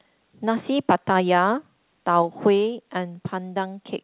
Nasi Pattaya Tau Huay and Pandan